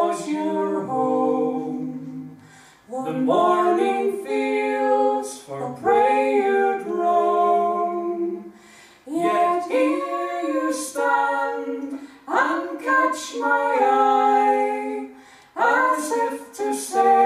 was your home. The morning fields for prey you'd roam. Yet here you stand and catch my eye, as if to